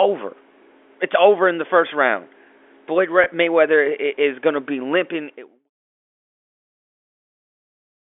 over. It's over in the first round. Floyd Mayweather is going to be limping within inside of a minute He's not going